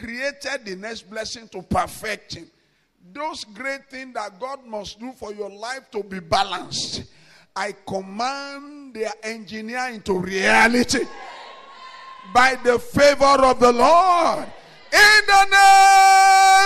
created the next blessing to perfect him. Those great things that God must do for your life to be balanced, I command their engineer into reality by the favor of the Lord in the name